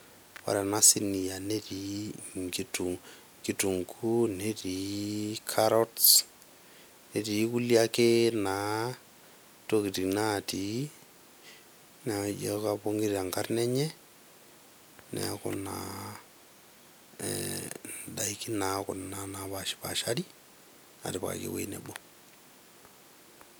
Ore ena sinia netii kitunguu ,netii karots, netii kulie tokitin ake natii naijo kapongito enkarna enye , niaku naa indaikin naa kuna naa napashpashari natipikaki ewueji nebo.